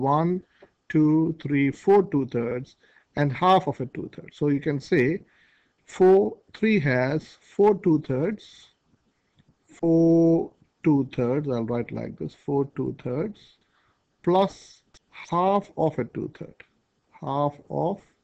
one, two, three, four two thirds and half of a two-third. So you can say 4, 3 has 4 two-thirds, 4 two-thirds, I'll write like this, 4 two-thirds plus half of a two-third, half of